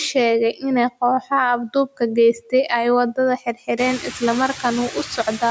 sheegay in kooxaha afduubka geystay ay wada xiriireen, isla markaana uu socdo